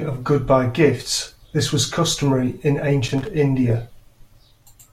of goodbye gifts, this was customary in ancient India.